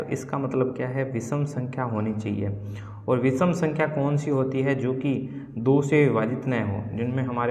इसका मतलब क्या है विषम संख्या होनी चाहिए और विषम संख्या कौन सी होती है जो कि दो से विभाजित न हो जिनमें हमारे